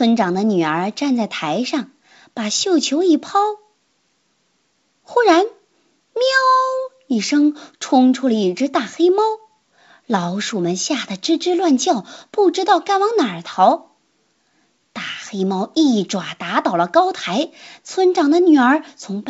村长的女儿站在台上，把绣球一抛，忽然。喵！一声，冲出了一只大黑猫，老鼠们吓得吱吱乱叫，不知道该往哪儿逃。大黑猫一爪打倒了高台，村长的女儿从